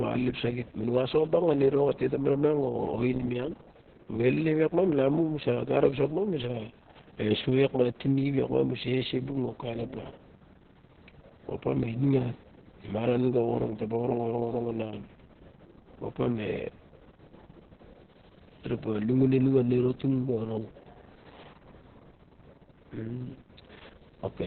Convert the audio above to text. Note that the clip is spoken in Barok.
wa alelep saxit. Nuxaso xo bang a niro xa tet tomare miang o aun miang. Mu elelep iak miang malamu mu sa gat a visok miang mu sa esuo ma opa ma inung iat. Nu ma nung kawa orong ta ba orong, orong, orong a nan opa me di ra ba laxure nung a niro tung sa orong okay.